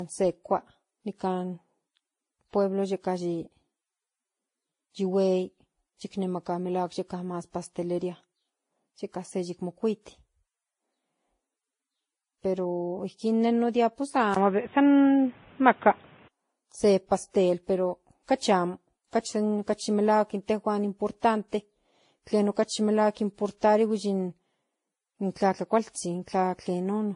se kua nikan pueblo yeka yi huei tiknemaka yeka mas pateleria yeka se yi mokuiti pero jin pues amo aveces san kinmaka se pastel pero kachi amo kachi kinmaka melahuak intejuan importante kachi importante melahuak in tlatlakualzhin tlen nono